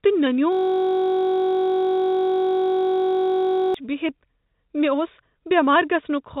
تہٕ ننیوم بہتھ۔ مےٚ اوس بیمار گژھنک